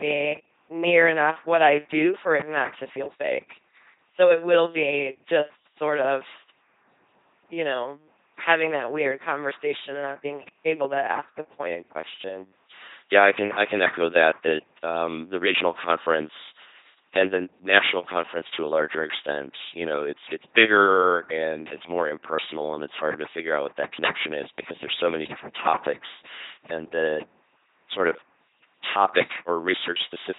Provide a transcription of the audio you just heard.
be near enough what I do for it not to feel fake. So it will be just sort of, you know, having that weird conversation and not being able to ask a pointed question. Yeah, I can I can echo that that um, the regional conference and the national conference to a larger extent you know it's it's bigger and it's more impersonal and it's hard to figure out what that connection is because there's so many different topics and the sort of topic or research specific